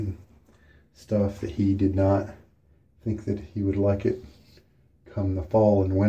and stuff that he did not think that he would like it come the fall and